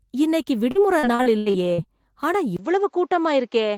இன்னைக்கு விடுமுறை நாள் இல்லையே. ஆனா இவ்வளவு கூட்டமா இருக்கே.